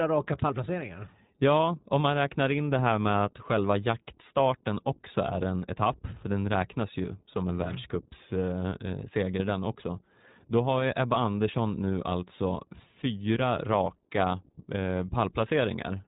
raka pallplaceringar? Ja, om man räknar in det här med att själva jaktstarten också är en etapp, för den räknas ju som en mm. världscupsseger eh, den också. Då har ju Ebba Andersson nu alltså fyra raka eh, pallplaceringar